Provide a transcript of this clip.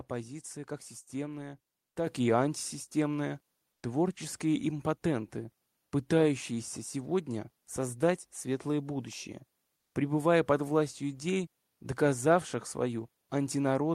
оппозиция как системная, так и антисистемная, творческие импотенты, пытающиеся сегодня создать светлое будущее, пребывая под властью идей, доказавших свою антинародность